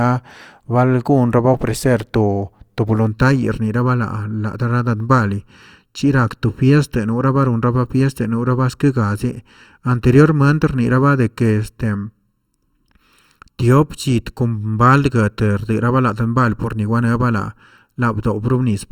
balgun raba ofrecer tu voluntad yerniraba a ladarlambali chirak to fiesteneno rabano rab fiesteno axtki gazeꞌ, anteriormente nirababe este tiopchit kon valga terdereba bangald pornio nebala, labdow pronomnis